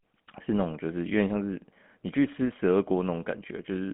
是那种，就是有点像是你去吃十二那种感觉，就是